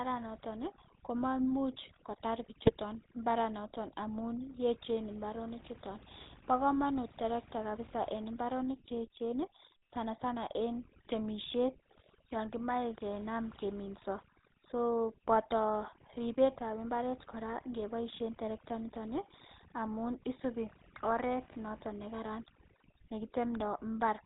mbaranoton ii komamuch kotaar biichuton mbaranoton amuun yechen mbaronik chuton, bogomonut terekta kabiza en mbaronik cheechen ii sanasana en temisyeet yon kemoe kinaam keminso um soo boto riibet ab mbareet koraa ngeboisien terekta initon ii amun isubii oret noton negaran yekitemdoo imbaar